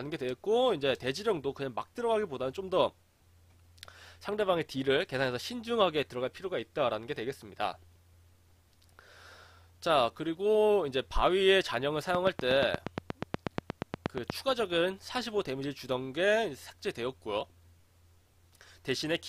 라는 게되었고 이제 대지령도 그냥 막 들어가기보다는 좀 더 상대방의 딜을 계산해서 신중하게 들어갈 필요가 있다라는 게 되겠습니다. 자, 그리고 이제 바위의 잔영을 사용할 때 그 추가적인 45 데미지를 주던 게 삭제되었고요. 대신에